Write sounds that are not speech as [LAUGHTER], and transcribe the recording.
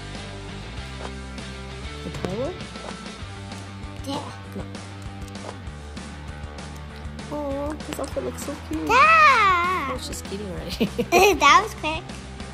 The power? Yeah. No. Oh, this outfit looks so cute. Yeah. I was just kidding already. [LAUGHS] that was [LAUGHS] quick.